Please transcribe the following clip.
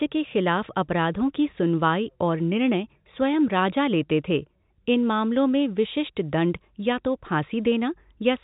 के खिलाफ अपराधों की सुनवाई और निर्णय स्वयं राजा लेते थे, इन मामलों में विशिष्ट दंड या तो फांसी देना या